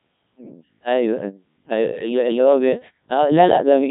م. ايوه ايوه اللي اللي هو بي... آه لا لا ده بيجي لي